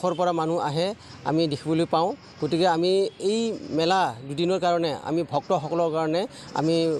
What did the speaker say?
দেশৰ পৰা মানুহ আহে আমি দেখিবলৈ পাওঁ গতিকে আমি এই মেলা দুদিনৰ কাৰণে আমি ভক্তসকলৰ কাৰণে আমি